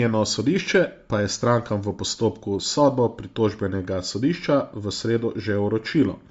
sodišče pa je strankam v postopku sodbo pritožbenega sodišča v sredo že vročilo.